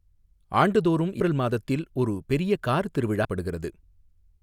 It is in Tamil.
ஆண்டு தோறும் ஏப்ரல் மாதத்தில் ஒரு பொிய காா் திருவிழா நடத்தப்படுகிறது.